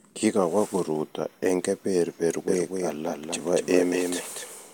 kikowo koruto eng keberberwek alak chebo emet.